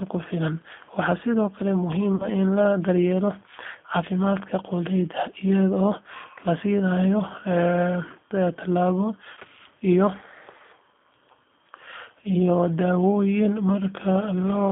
ku filan. Waxaa sidoo kale muhiim in la daryeelo caafimaadka qoolleyda, iyadoo la siinayo tallaalo iyo daawooyin marka loo